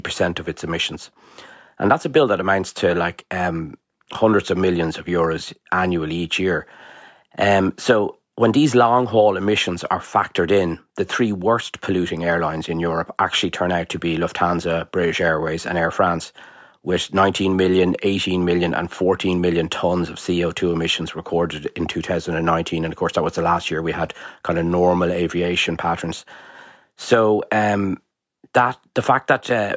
of its emissions. And that's a bill that amounts to like um, hundreds of millions of euros annually each year. Um, so, when these long haul emissions are factored in, the three worst polluting airlines in Europe actually turn out to be Lufthansa, British Airways, and Air France with 19 million, 18 million, and 14 million tons of CO2 emissions recorded in 2019. And of course, that was the last year we had kind of normal aviation patterns. So um, that the fact that uh,